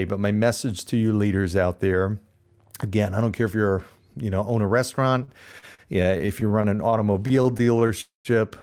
but my message to you leaders out there again, I don't care if you're you know own a restaurant yeah if you run an automobile dealership